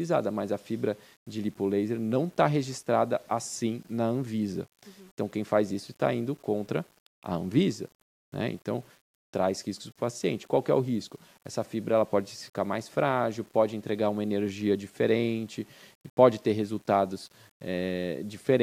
mas a fibra de lipolaser não está registrada assim na Anvisa. Uhum. Então, quem faz isso está indo contra a Anvisa. Né? Então, traz riscos para o paciente. Qual que é o risco? Essa fibra ela pode ficar mais frágil, pode entregar uma energia diferente, pode ter resultados é, diferentes.